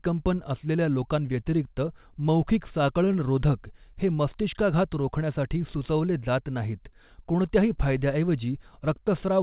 विकंपन असलेल्या लोकांव्यतिरिक्त मौखिक साकळणरोधक हे मस्तिष्काघात रोखण्यासाठी सुचवले जात नाहीत, कोणत्याही फायद्याऐवजी रक्तस्राव